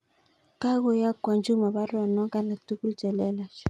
Kagoyokwan Juma baruonok alak tugul chelelach